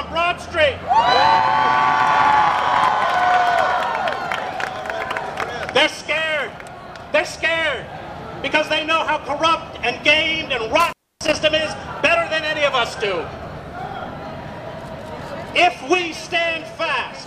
Broad Street. They're scared. They're scared because they know how corrupt and gamed and rotten system is better than any of us do. If we stand fast,